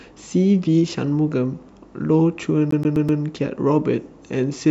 Se Ve Shanmugam Loh Choo Kiat Robert and